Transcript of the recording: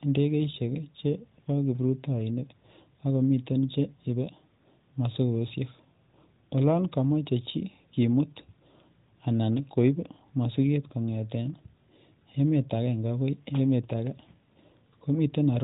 ndegeishek che bo kiprutoinik ak komiten che ibe mosigoshek, olon komoche chi kimuut anan koib mosigeet kongeteen emet agenge agoi emet age, komiten